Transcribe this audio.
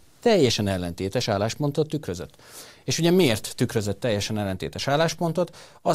Teljesen ellentétes álláspontot tükrözött. És ugye miért tükrözött teljesen ellentétes álláspontot?